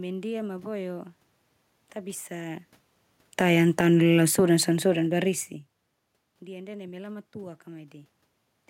ndia mai boe o ta bisa tae an tao neulalau sodan so na sodan barisi. Ndia-ndia neme Lamatuak ka mai de.